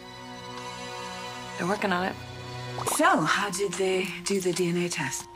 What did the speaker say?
They're working on it. So, how did they do the DNA test?